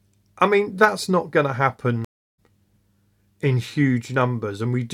I mean, that's not going to happen in huge numbers, and we